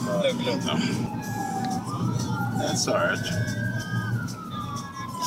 no, no. That's alright.